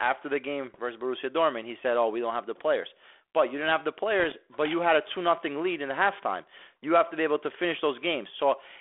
after the game versus Borussia Dortmund, he said, oh, we don't have the players. But you didn't have the players, but you had a 2 0 lead in the halftime. You have to be able to finish those games. So,